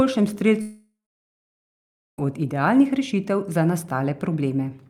najboljšem strelcu od idealnih rešitev za nastale probleme.